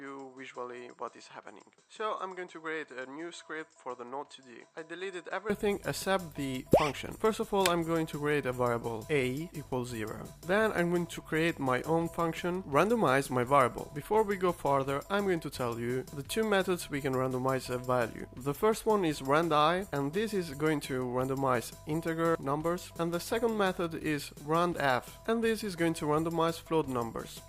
you visually what is happening. So I'm going to create a new script for the node2d. I deleted everything except the function. First of all, I'm going to create a variable a equals 0. Then I'm going to create my own function, randomize my variable. Before we go farther, I'm going to tell you the two methods we can randomize a value. The first one is randi and this is going to randomize integer numbers and the second method is randf and this is going to randomize float numbers.